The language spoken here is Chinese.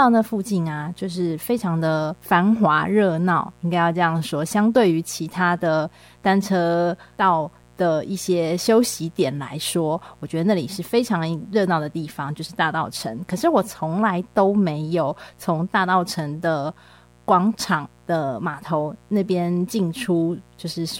那附近啊，就是非常的繁华热闹，应该要这样说。相对于其他的单车道。的一些休息点来说，我觉得那里是非常热闹的地方，就是大道城。可是我从来都没有从大道城的广场的码头那边进出，就是水